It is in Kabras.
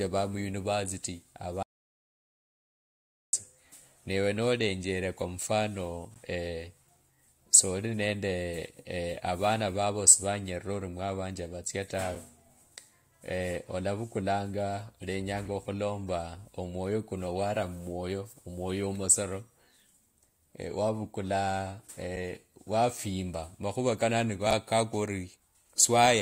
vakho muuniversity, avana newe nolengele kw mfano ewe soli nende avana vavo sivanyerirwa ori mwa avanje vatsya ta olavukulanga alenya okhulomba omwoyo kuno wara mmwoyo omwoyo omusiro wavukulaa wafimba makhuva kano yani va kakwi ori siwayanza